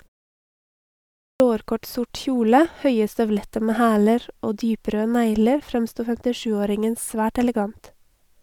lårkort sort kjole, høye støvletter med hæler og dyprøde negler fremsto 57-åringen svært elegant.